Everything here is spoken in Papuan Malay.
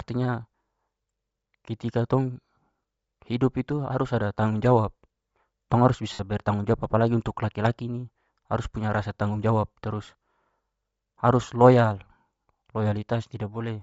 artinya ketika tong hidup itu harus ada tanggung jawab. Tong harus bisa bertanggungjawab. Apalagi untuk laki-laki ni harus punya rasa tanggung jawab, terus harus loyal, loyalitas, tidak boleh-